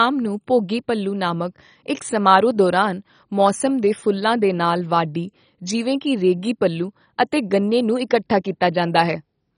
ਨੂੰ, ਭੋਗੀ ਪੱਲੂ ਨਾਮਕ ਇੱਕ ਸਮਾਰੋਹ ਦੌਰਾਨ, ਮੌਸਮ ਦੇ ਫੁੱਲਾਂ ਦੇ ਨਾਲ ਵਾਢੀ ਦੇ ਫ਼ਲ ਜਿਵੇਂ ਕੀ ਰੇਗੀ ਪੱਲੂ ਅਤੇ ਗੰਨੇ ਨੂੰ ਇਕੱਠਾ ਕੀਤਾ ਜਾਂਦਾ ਹੈ।